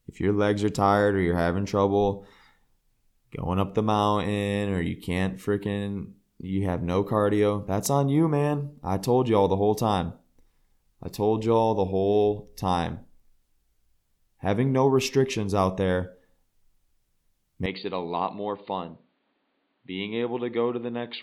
if your legs are tired or you're having trouble going up the mountain or you can't freaking you have no cardio. That's on you, man. I told y'all the whole time. I told y'all the whole time. Having no restrictions out there makes it a lot more fun. Being able to go to the next